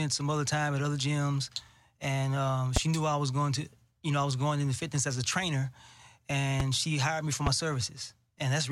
some other time at other gyms, and um, she knew I was going to, you know, I was going into fitness as a trainer, and she hired me for my services. And that's